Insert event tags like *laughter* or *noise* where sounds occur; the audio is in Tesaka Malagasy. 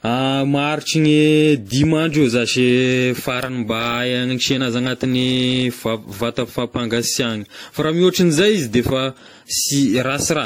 *hesitation* maharitry gne dimy andro eo zashy *hesitation* faragny mba hay anisia anazy anatin'ny va- vata fampangasiahina fa raha mihoatra an'izay izy de efa sy rasirasy